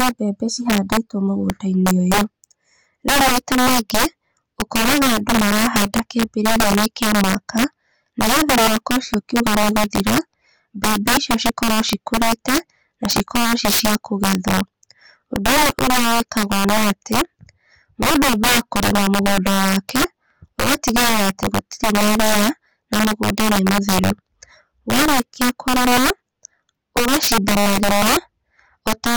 nĩ mbembe cihandĩtwo mũgũnda-inĩ ũyũ. Rĩu maita maingĩ, ũkoraga andũ marahanda kĩambĩrĩria-inĩ kĩa mwaka, nĩgetha mwaka ũcio ũkiuga nĩ gũthira, mbembe icio cikorwo cikũrĩte na cikorwo ci cia kũgethwo, ũndũ ũyũ ũrĩa wĩkagwo nĩ atĩ, mũndũ ambaga kũrĩma mũgũnda wake, ũgatigĩrĩra atĩ gũtirĩ na ria, na mũgũnda nĩ mũtheru, warĩkia kũrĩma, ũgacimba marima